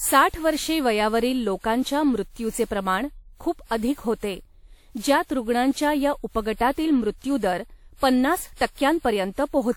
साठ वर्षे वयावरील लोकांच्या मृत्यूचे प्रमाण खूप अधिक होते, ज्यात रुग्णांच्या या उपगटातील मृत्यूदर पन्नास टक्क्यांपर्यंत पोहोचला.